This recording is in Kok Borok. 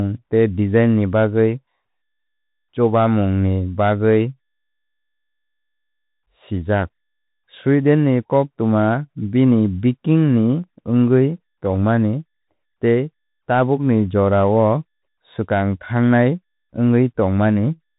tei design ni bagwi chubamungni bagwi sijak. Sweden ni koktwma bini Viking ni wngwi tongmani tei tabukni jorao swkang thángnai wngwi tongmani.